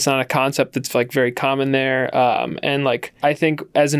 not a concept that's like very common there. Um, and like I think as an